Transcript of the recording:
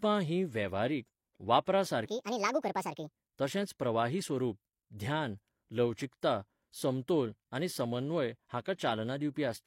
रूपां हीं वेव्हारीक, वापरपासारकीं आनी लागू करपासारकीं, तशेंच प्रवाही स्वरूप, ध्यान, लवचिकता, समतोल आनी समन्वय हांकां चालना दिवपी आसतात.